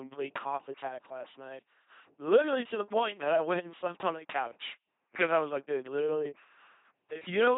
complete cough attack last night, literally to the point that I went and slept on the couch because I was like, dude, literally, you know